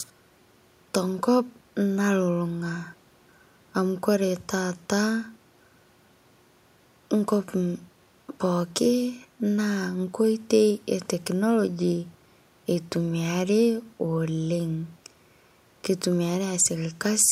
to nkop nalulung'a amu kore taata nkop pooki na nkotei e teknolojia etumiari oleng'. Ketumiari aasie lkasin